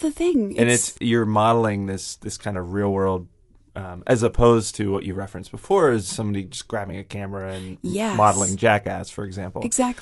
the thing. And it's, it's you're modeling this this kind of real world um, as opposed to what you referenced before is somebody just grabbing a camera and yes. modeling Jackass, for example. Exactly.